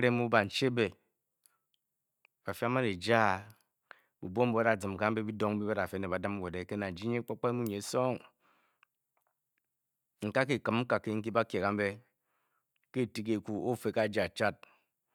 banchi be ba feli be dong be tur mbe ba ye bua kena a'ji ne pkapka nesung nga ge kem kaki ba ge gam be